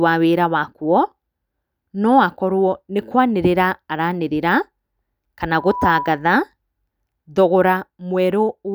wa wĩra wakuo, no akorwo nĩ kwanĩrĩra aranĩrĩra kana gũtangatha thogora mwe, rũ